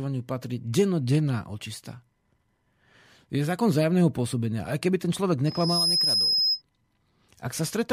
patrí denodenná očista. Je zákon zájavného pôsobenia. Aj keby ten človek neklamal a nekradol. Ak sa stretáva